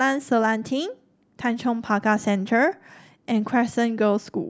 Selanting Tanjong Pagar Center and Crescent Girls' School